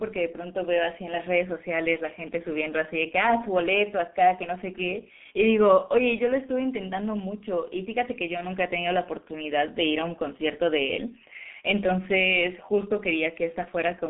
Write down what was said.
porque de pronto veo así en las redes sociales la gente subiendo así de que, ah, su boleto acá, que no sé qué. Y digo, oye, yo lo estuve intentando mucho y fíjate que yo nunca he tenido la oportunidad de ir a un concierto de él. Entonces, justo quería que esta fuera